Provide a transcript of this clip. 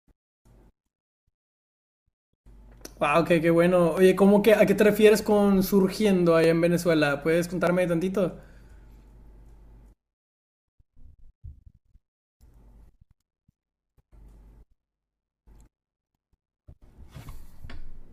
Wow, qué, qué bueno. Oye, ¿cómo que, a qué te refieres con surgiendo allá en Venezuela? ¿Puedes contarme tantito?